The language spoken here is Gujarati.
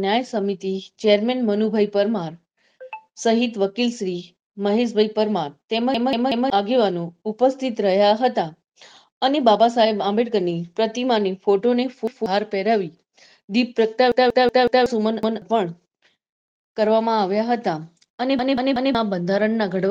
ન્યાય સમિતિ ચેરમેન મનુભાઈ પરમાર સહિત વકીલ શ્રી મહેશભાઈ પરમાર તેમજ અન્ય આગેવાનો ઉપસ્થિત રહ્યા હતા અને બાબા સાહેબ આંબેડકરની પ્રતિમાને ફોટોને ફૂલહાર પહેરાવી દીપ પ્રગટાવીને શ્રદ્ધા સુમન અર્પણ કરવામાં આવ્યા હતા અને ભારતના બંધારણના